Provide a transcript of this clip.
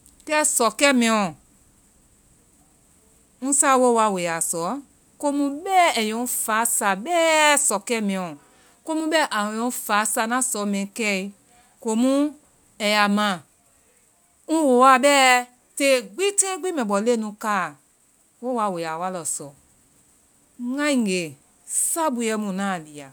Kɛ sɔkɛ mɛ ɔ, ŋ saa wo wa we ya sɔ ko mu bɛ aa yɛ ŋ fasa sɔkɛ mɛ ɔ. Ko mu bɛ a ŋ fa sa, na sɔ mɛ kɛe, komu a ya ma, ŋ wa bɛ komu te gbi, tée gbi mbɛ bɔ leŋmɛsɛ nu kaa. Wo wa we aa wa lɔsɔ. Ngae nge, sabuɛ mu na lia.